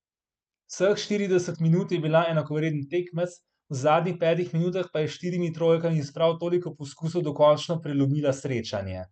Vseh štirideset minut je bila enakovreden tekmec, v zadnjih petih minutah pa je s štirimi trojkami iz prav toliko poskusov dokončno prelomila srečanje.